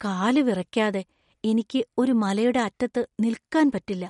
കാലുവിറയ്ക്കാതെ എനിക്ക് ഒരു മലയുടെ അറ്റത്ത് നിൽക്കാൻ പറ്റില്ല .